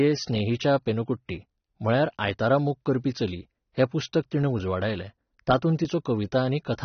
स्नेहिचा पेनकुट्टी, म्हळ्यार आयतारा मोग करपी चली, हें पुस्तक तिणें उजवाडायलें, तातूंत तिचो कविता आनी